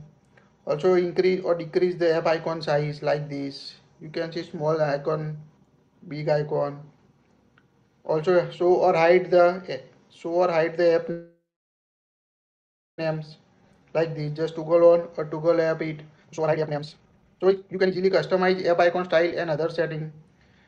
also increase or decrease the app icon size like this you can see small icon big icon also show or hide the show or hide the app names like this just toggle on or toggle app it show or hide app names so it, you can easily customize app icon style and other setting